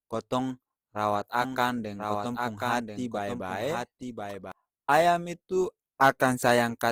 kotong rawat akang deng kotong pung hati bae-bae, ayam itu akan sayang